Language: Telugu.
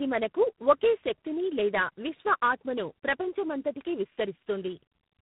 మనకు ఒకే శక్తిని లేదా విశ్వఆత్మను ప్రపంచ మంతటికీ విస్తరిస్తుంది.